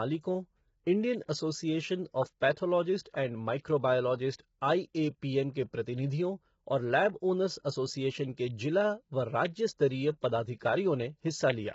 मालिकों, Indian association of pathologist and microbiologist IAPM के प्रतिनिधियों और लैब ओनर्स एसोसिएशन के जिला व राज्य स्तरीय पदाधिकारियों ने हिस्सा लिया।